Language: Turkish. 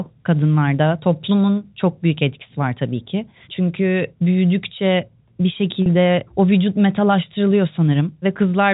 kadınlarda. Toplumun çok büyük etkisi var tabii ki. Çünkü büyüdükçe bir şekilde o vücut metalaştırılıyor sanırım ve kızlar